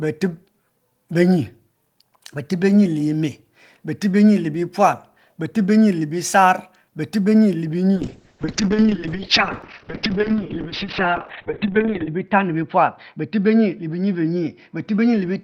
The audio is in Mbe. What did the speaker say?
beteb-benyi beteb benyi le eme befeb benyi le bipual befebeb benyi le bisar, beteb bey le binyi beteb benyi le bichan befeb beng le bisisar beteb benyi le bitanyi bipual befeb benyi le bengi beteb benyi le